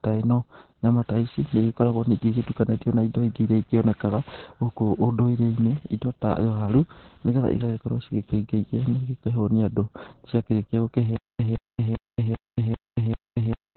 ta eno. Nyama ta ici, nĩ igĩkoragwo ningĩ igĩtukanĩtio na indo ingĩ iria ingĩonekaga gũkũ ũndũire-inĩ, indo ta waru, nĩ getha igagĩkorwo cikĩingaingĩha na cikahonia andũ, ciakĩrĩkia gũkĩhĩa